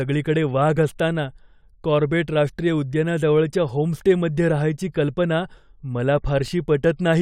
सगळीकडे वाघ असताना कॉर्बेट राष्ट्रीय उद्यानाजवळच्या होमस्टेमध्ये रहायची कल्पना मला फारशी पटत नाही.